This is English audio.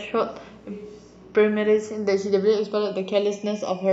showed premeditation in that she deliberately exploited the carelessness of her